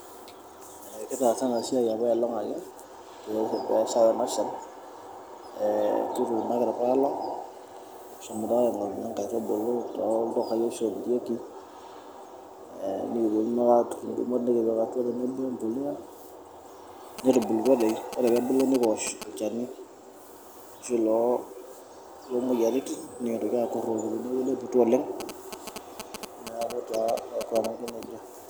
Eee kitaasa ena siai apailong' ake peosh peesha ena shan ee kituuno ake ilpaek lang' kishomoita ake ainyang'u inkaitubulu tooldukai oshi oomorieki, nikiponu naake aatur ingumot nikipik atua tenebo wempolea netubulutua toi ore peebul nikiosh olchani oshi loo loomoyaritin nikintoki aakurrroki teeeku ileputua oleng' neeku taa aikunaki nejia.